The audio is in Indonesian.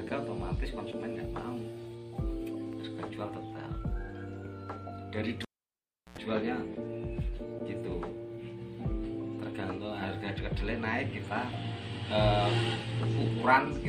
harga otomatis konsumen nggak mau harga jual tetap dari jualnya gitu tergantung harga kedelai naik kita uh, ukuran